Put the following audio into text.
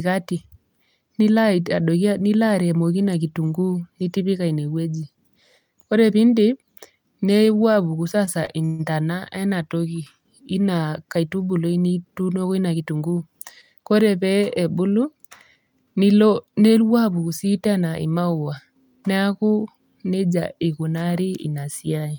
katikati, nilo airemoki iina kitunguu nitipika iine wueji. Ore piidip nepuo aapuku sasa intona eena toki iina katubului nituunoko iina kitunguu. Koore pee ebulu, nepuo apuku sii teena imaua niaku nejia ikunari iina siai.